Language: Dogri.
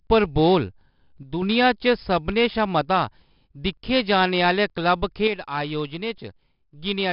सुपर बोल, दुनिया च सभनें शा मता दिक्खे जाने आह्‌‌‌ले क्लब खेढ आयोजनें च गिनेआ